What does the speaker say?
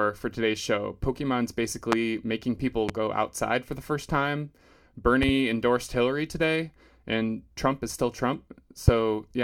for today's show. Pokemon's basically making people go outside for the first time. Bernie endorsed Hillary today, and Trump is still Trump. So, yeah,